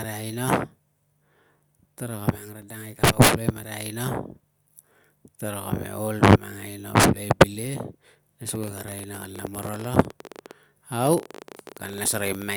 marai aina, tara ka me angradangeai kapa pulakai marai aina, tara ka me ol ve mang aina pulukai bileie. Nesuge kara aina kanla marala, au, kanla sarai